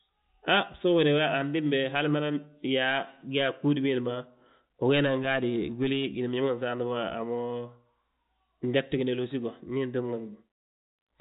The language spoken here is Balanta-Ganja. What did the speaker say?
Han bso we de, antimbi he, hal mada yaa bgúudi biindi ma ugeenan gaade gwil gini biñaŋ nsaanti bo a mo wo. Njan tegnolosi go, ndi intugnali mo,